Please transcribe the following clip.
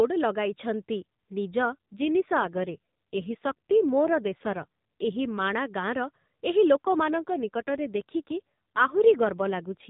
code ଲଗାଇଛନ୍ତି, ନିଜ ଜିନିଷ ଆଗରେ, ଏହି ଶକ୍ତି ମୋର ଦେଶର, ଏହି ମାଣା ଗାଁର ଏହି ଲୋକମାନଙ୍କ ନିକଟରେ ଦେଖିକି ଆହୁରି ଗର୍ବ ଲାଗୁଛି